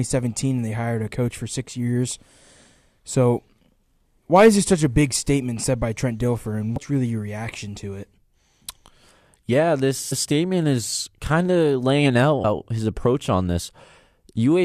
2017, and they hired a coach for six years so, why is this such a big statement said by Trent Dilfer, and what's really your reaction to it? Yeah, this statement is kind of laying out about his approach on this. UAB's